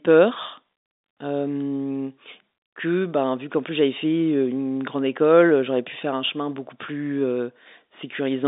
peur. Euh, que, ben, vu qu'en plus j'avais fait une grande école, j'aurais pu faire un chemin beaucoup plus sécurisant